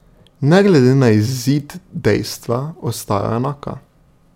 Ne glede na izid dejstva ostajajo enaka.